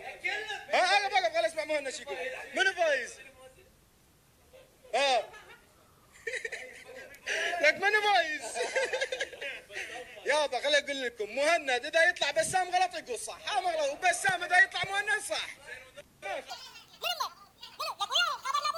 ها انا بقف خليني اسمع مهند شو يقول منو فايز؟ ها لك منو فايز؟ بابا خليني اقول لكم مهند اذا يطلع بسام غلط يقول صح امره وبسام اذا يطلع مهند صح من امه منو لك وياهم خبرنا ابويا